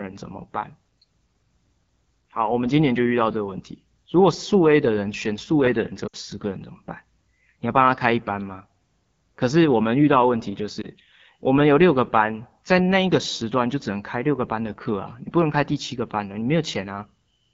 人，怎么办？好，我们今年就遇到这个问题。如果数 A 的人选数 A 的人只有十个人，怎么办？你要帮他开一班吗？可是我们遇到问题就是，我们有六个班，在那一个时段就只能开六个班的课啊，你不能开第七个班了。你没有钱啊，